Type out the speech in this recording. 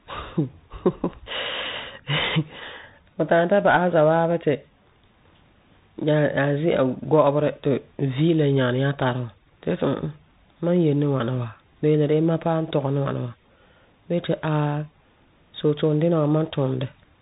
hmm, fu ta'am ta ba'asɛ za'a waabe ti, nyaa nyaa zi'a gɔ'ɔberi ti vi la nyanɛ nyaa tara fu ti fu yeti m m mam n yele ni ŋwana wa bii mam paa n tɔge ni ŋwana wa. Ti fu yeti aa soo tuundina wa mam n tum dɛ.